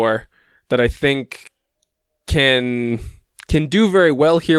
that I think can can do very well here